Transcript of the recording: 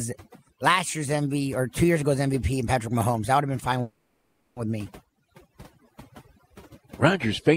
last year's MVP or two years ago's MVP and Patrick Mahomes. That would have been fine with me. Rodgers' face